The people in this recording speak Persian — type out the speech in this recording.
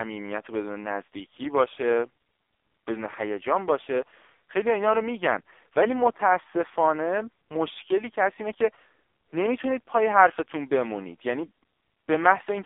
صمیمیت و بدون نزدیکی باشه بدون هیجان باشه خیلی اینا رو میگن ولی متاسفانه مشکلی که هست اینه که نمیتونید پای حرفتون بمونید یعنی به محض اینکه